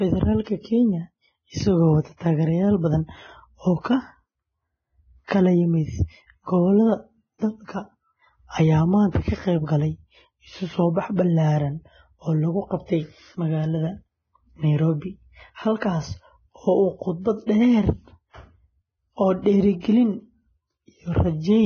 Federaalka kenya, isagoo wata taageerayaal badan oo ka kala yimid gobollada dalka, ayaa maanta ka qeyb galay isu-soo-bax ballaaran oo lagu qabtay magaalada nairobi, halkaas oo uu khudbad dheer oo dhiirrigelin iyo rajayn